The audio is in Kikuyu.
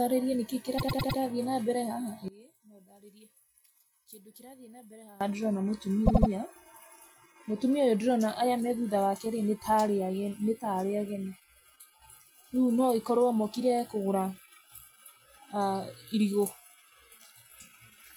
ũtaarĩrie nĩkĩĩ kĩrathiĩ na mbere haha? Ĩĩ no ndarĩrie. Kĩndũ kĩrathiĩ na mbere haha ndĩrona mũtumia, mũtumia ndĩrona aya me thutha wake rĩ, nĩ ta arĩ ageni, rĩu no ĩkorũo mokire kũgũra irigu,